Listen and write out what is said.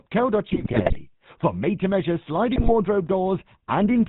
doorsdirect.co.uk. For made to measure sliding wardrobe doors and